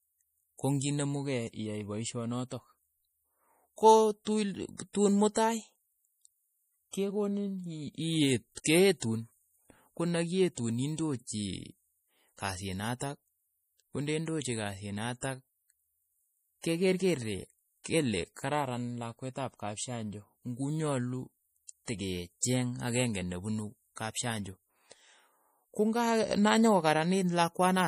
Ko ng'i nemu kei iyai poishonotok, ko tul- tuun mutai, kekonin ii- eetu, keetun konakietuun indochi kasiit natak, ko ndendochi kasit natak ke keer kele kele kararan lakwet ap kapshanjo ng'u nyalu tekecheeng akeng'e nepunu kapshanjo, ko ng'a nanyokaraniit lakwanatak